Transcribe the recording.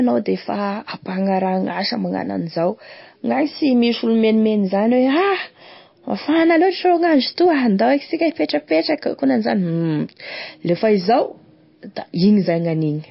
anao defa ampagnarahagny asa magnano an'izao, gn'agny sy misy olo mimenimeny zao hoe ah mafana loatry ro gn'andro toa, andao eky asika hipetrapetraky akonan'izany, hum lefa izao da igny zany gn'anigny